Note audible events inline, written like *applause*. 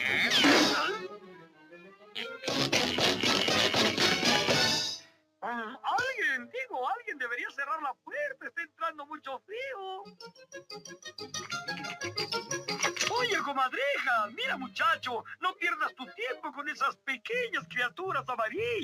*laughs* Mm, alguien, digo, alguien debería cerrar la puerta. Está entrando mucho frío. Mira, muchacho, no pierdas tu tiempo con esas pequeñas criaturas amarillas.